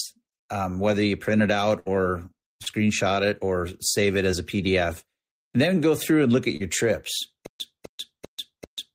um, whether you print it out or screenshot it or save it as a PDF. And then go through and look at your trips.